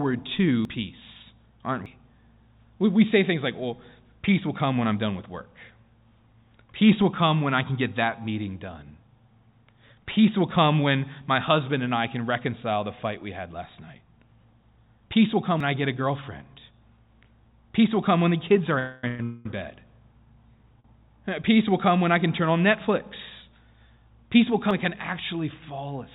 to peace, aren't we? we? We say things like, well, peace will come when I'm done with work. Peace will come when I can get that meeting done. Peace will come when my husband and I can reconcile the fight we had last night. Peace will come I get a girlfriend. Peace will come when the kids are in bed. Uh, peace will come when I can turn on Netflix. Peace will come when I can actually fall